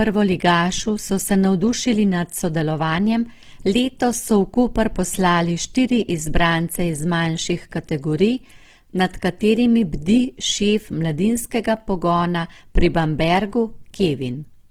prvoligašu so se navdušili nad sodelovanjem, letos so v Koper poslali štiri izbrance iz mlajših kategorij, nad katerimi bdi šef mladinskega pogona pri Bambergu, Kevin.